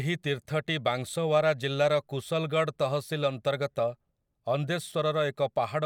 ଏହି ତୀର୍ଥଟି ବାଂଶୱାରା ଜିଲ୍ଲାର କୁଶଲଗଡ଼ ତହସିଲ ଅନ୍ତର୍ଗତ ଅନ୍ଦେଶ୍ୱରର ଏକ ପାହାଡ଼